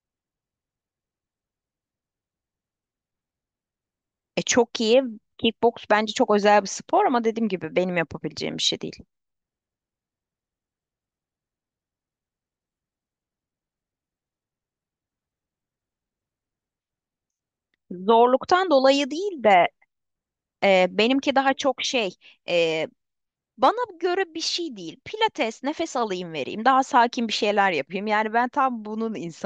E, çok iyi. Kickboks bence çok özel bir spor ama dediğim gibi benim yapabileceğim bir şey değil. Zorluktan dolayı değil de e, benimki daha çok şey, e, Bana göre bir şey değil. Pilates, nefes alayım vereyim, daha sakin bir şeyler yapayım. Yani ben tam bunun insanıyım.